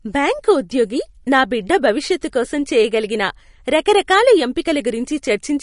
bank ఉద్యోగి నా బిడ్డ భవిష్యత్తు కోసం చేయగలిగిన రకరకాల ఎంపికల గురించి